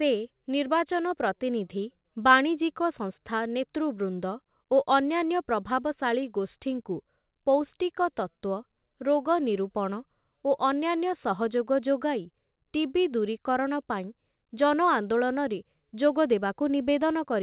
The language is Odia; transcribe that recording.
ସେ ନିର୍ବାଚନ ପ୍ରତିନିଧି, ବାଣିଜ୍ୟିକ ସଂସ୍ଥା ନେତୃବୃନ୍ଦ ଓ ଅନ୍ୟାନ୍ୟ ପ୍ରଭାବଶାଳୀ ଗୋଷ୍ଠୀଙ୍କୁ ପୌଷ୍ଟିକତତ୍ତ୍ୱ, ରୋଗ ନିରୂପଣ ଓ ଅନ୍ୟାନ୍ୟ ସହଯୋଗ ଯୋଗାଇ ଟିବି ଦୂରୀକରଣ ପାଇଁ ଜନ ଆନ୍ଦୋଳନରେ ଯୋଗ ଦେବାକୁ ନିବଦେନ